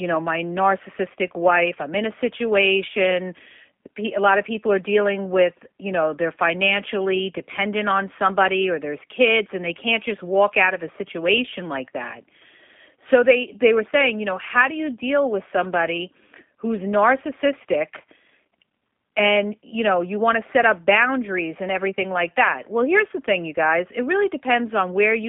you know, my narcissistic wife. I'm in a situation. A lot of people are dealing with, you know, they're financially dependent on somebody or there's kids and they can't just walk out of a situation like that. So they they were saying, you know, how do you deal with somebody who's narcissistic and, you know, you want to set up boundaries and everything like that? Well, here's the thing, you guys. It really depends on where you